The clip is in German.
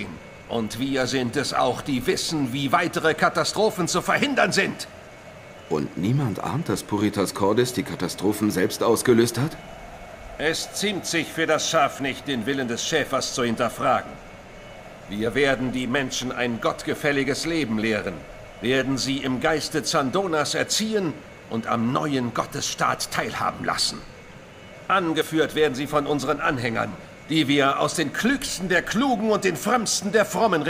Und wir sind es auch, die wissen, wie weitere Katastrophen zu verhindern sind. Und niemand ahnt, dass Puritas Cordis die Katastrophen selbst ausgelöst hat? Es ziemt sich für das Schaf nicht, den Willen des Schäfers zu hinterfragen. Wir werden die Menschen ein gottgefälliges Leben lehren, werden sie im Geiste Zandonas erziehen und am neuen Gottesstaat teilhaben lassen. Angeführt werden sie von unseren Anhängern, die wir aus den Klügsten der Klugen und den Frömmsten der Frommen